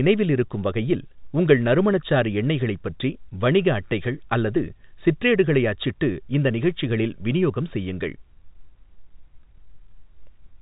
நினைவில் இருக்கும் வகையில், உங்கள் நறுமணச்சாறு எண்ணெய்களைப் பற்றி வணிக அட்டைகள் அல்லது சிற்றேடுகளை அச்சிட்டு இந்த நிகழ்ச்சிகளில் விநியோகம் செய்யுங்கள்.